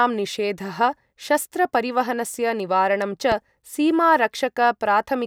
निषेधः, शस्त्रपरिवहनस्य निवारणं च सीमारक्षकप्राथमिकतानां